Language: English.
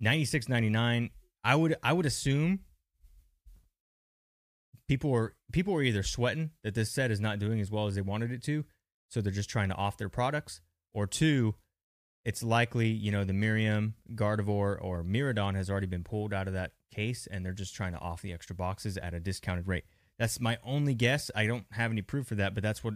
96.99. I would I would assume people were people were either sweating that this set is not doing as well as they wanted it to, so they're just trying to off their products, or two, it's likely, you know, the Miriam, Gardevoir, or Miraidon has already been pulled out of that case and they're just trying to off the extra boxes at a discounted rate. That's my only guess. I don't have any proof for that, but that's what